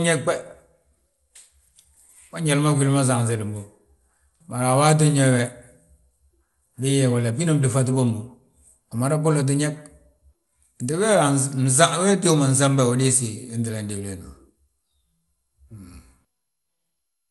ñég be, fo njali ma gwili ma sanselim bommu. Bari a waatin yo we, biyoo, binan blúfat bommu, umada bi loti ñég, we tíw ma nsaambayi wi diisi wentelen diwilin ma.